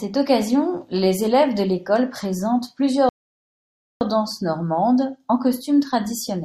cette occasion, les élèves de l'école présentent plusieurs danses normandes, en costumes traditionnels.